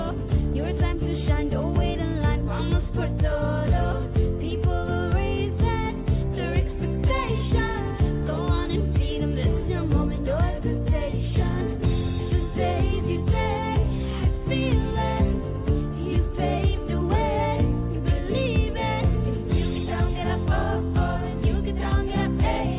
For todo.